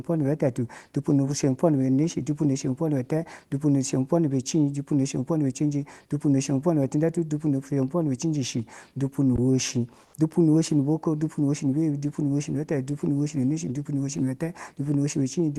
nibe tatu, dupu nibe neshi, dupu nibe ta, dupu nibe cihin, dupu nibe cenje, dupu nibe tundatu, dupu nibe cijishi, dupu ni woshi, dupuni woshi nibe oko, dupuni woshi nibe yebe, dupuni woshi nibe tatu, dupuni woshi nibe neshi, dupuni woshi nibe ta, dupuni woshi nibe cihin,